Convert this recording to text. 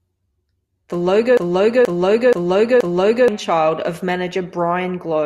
The logo brainchild of manager Brian Clough.